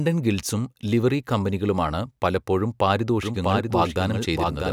London ഗിൽഡ്സും livery കമ്പനികളുമാണ് പലപ്പോഴും പാരിതോഷികങ്ങൾ വാഗ്ദാനം ചെയ്തിരുന്നത്.